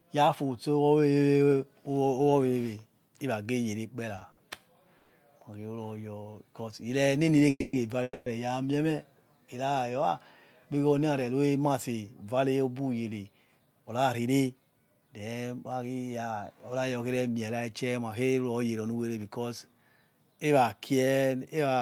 iyafotsa wewe owawewe irageyerelap era eruroyor irenenera icheyor ikpeghoro ni narera emase vary itse then orariyor khere mie rachi because eracave